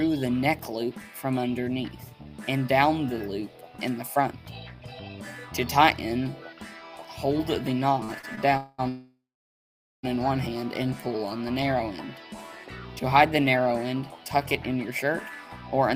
through the neck loop from underneath and down the loop in the front. To tighten, hold the knot down in one hand and pull on the narrow end. To hide the narrow end, tuck it in your shirt or in